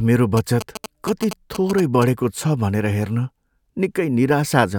मेरो बचत कति थोरै बढेको छ भनेर हेर्न निकै निराशाजनक